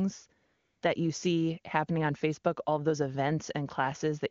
that you see happening on Facebook, all of those events and classes that